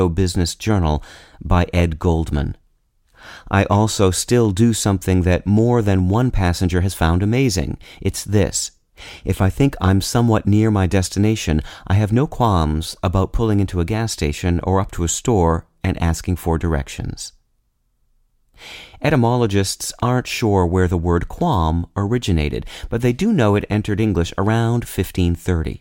Business Journal by Ed Goldman. I also still do something that more than one passenger has found amazing. It's this. If I think I'm somewhat near my destination, I have no qualms about pulling into a gas station or up to a store and asking for directions. Etymologists aren't sure where the word qualm originated, but they do know it entered English around 1530.